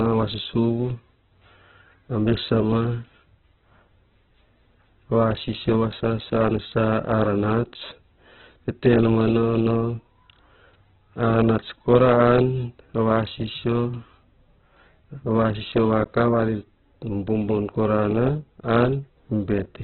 nao vasusuvu abe sasama vasisio vasasa anos sa aran ats. Teenoma nao aran ats kora vasisio ari bobon korana an bete tsa imbi kaira nor pean pegu devuts sasa paim ma pegu pean. Ar tote upas kina pekas pemama dono. Vavatuts upas nom ekas pean tsa pee nata upas ene pean. Tsa vavatuts vasatanom ekas pean tsa pe nata upas ene pean. Tsa vavatuts vasat nom gu kas pean ka vuts sasanom ko kotoene pean. Kas tsa vavataonao vavatuts pean. Ka tsino natana voan. Keme to voa-ats ene pati vasata ti vasata to verevere namba vets tsukoina peo ka puiri tsuk ena peo. Po vevets pio vevets pekas. Kas